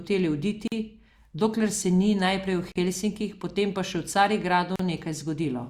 hoteli oditi, dokler se ni, najprej v Helsinkih, potem pa še v Carigradu, nekaj zgodilo.